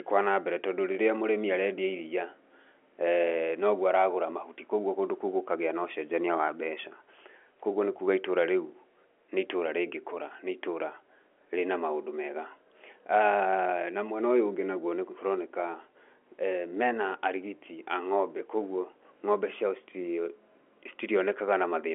kwana mbere tondũ rĩrĩa mũrĩmi arendia iria, no guo aragũra mahuti kuoguo kũndũ kũu gũkagĩa na ũcenjania wa mbeca. Kuoguo nĩ kuuga itũra rĩu nĩ itũra rĩngĩkũra, itũra rĩ na maũndũ mega. Na mwena ũyũ ũngĩ nĩ kũroneka mena arigiti a ngómbe, kuoguo ng'ombe ciao citirionekaga na mathĩna